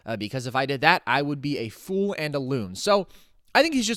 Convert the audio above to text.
uh, because if I did that, I would be a fool and a loon. So I think he's just